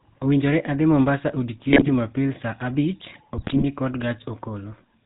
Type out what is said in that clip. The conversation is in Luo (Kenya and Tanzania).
Owinjore adhi Mombasa odiechieng' Jumapil sa abich:00 okinyi kod gach okolo